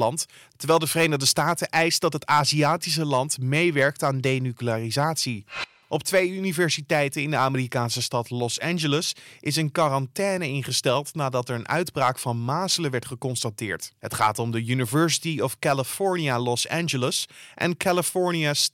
land, terwijl de Verenigde Staten eist dat het Aziatische land meewerkt aan denuclearisatie. Op twee universiteiten in de Amerikaanse stad Los Angeles is een quarantaine ingesteld nadat er een uitbraak van mazelen werd geconstateerd. Het gaat om de University of California Los Angeles en California